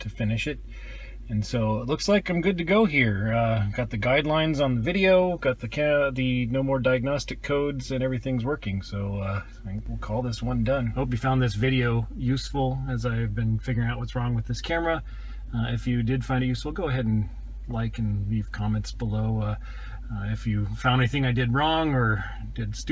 to finish it. And so it looks like I'm good to go here. Uh, got the guidelines on the video, got the the no more diagnostic codes, and everything's working. So uh, I think we'll call this one done. Hope you found this video useful as I've been figuring out what's wrong with this camera. Uh, if you did find it useful, go ahead and like and leave comments below. Uh, uh, if you found anything I did wrong or did